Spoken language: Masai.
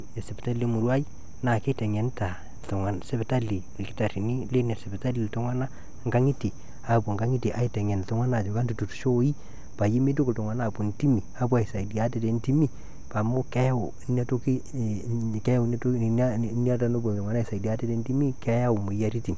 sipitali e murruai naa keitengenita lkitarini le ina sipitali ltungana aapo nkang'itie aitengen aajoki matutur shooii peyie emeitoki ltungana aapo intimi aisaidia ltungana te ntimi amu keyau imoyiarritin